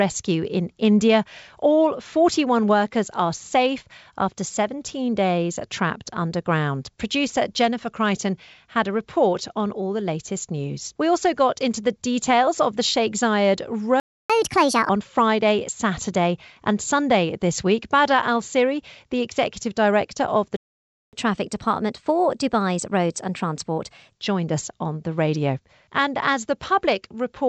rescue in India. All 41 workers are safe after 17 days trapped underground. Producer Jennifer Crichton had a report on all the latest news. We also got into the details of the Sheikh Zayed road closure on Friday, Saturday, and Sunday this week. Badr Al Siri, the executive director of the traffic department for Dubai's roads and Transport, joined us on the radio. And as the public report